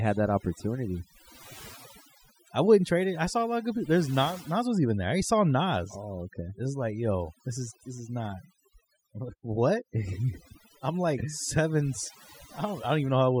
had that opportunity. I wouldn't trade it. I saw a lot of good people. There's Nas. Nas was even there. I saw Nas. Oh, okay. This is like, yo, this is this is not. what? I'm like seven. I don't. I don't even know how I